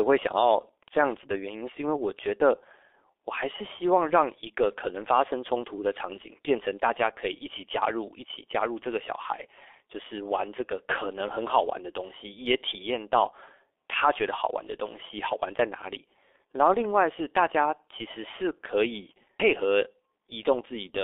会想要这样子的原因，是因为我觉得我还是希望让一个可能发生冲突的场景，变成大家可以一起加入，一起加入这个小孩，就是玩这个可能很好玩的东西，也体验到。他觉得好玩的东西好玩在哪里？然后另外是大家其实是可以配合移动自己的